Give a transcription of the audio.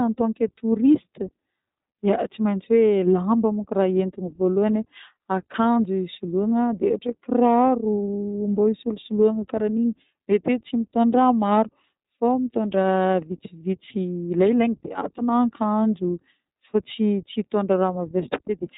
en tant que touriste, ya tsy mentsy hoe lamba moko raha hoentigna voalohany, akanjo hisoloagna de ohatra kiraro mbô hisolosoloagna kara an'igny mety hoe tsy mitondra maro fa mitondra vitsivitsy le ilegna de atin'ankanjo fa tsy tsy hitondra raha mavesatra be de